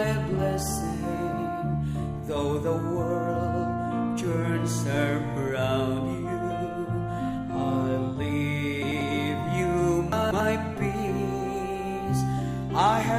blessing. Though the world turns around you, I'll leave you my peace. I have